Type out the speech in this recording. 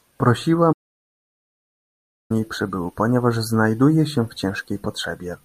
"Prosiła niej przybył, ponieważ znajduje się w ciężkiej potrzebie."